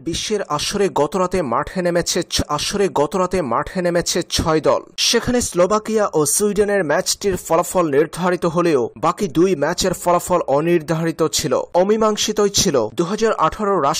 আসরে গতরাতে মাঠে নেমেছে ছয় দল সেখানে স্লোভাকিয়া ও সুইডেনের ম্যাচটির ফলাফল নির্ধারিত হলেও বাকি দুই ম্যাচের ফলাফল অনির্ধারিত ছিল অমীমাংসিতই ছিল দু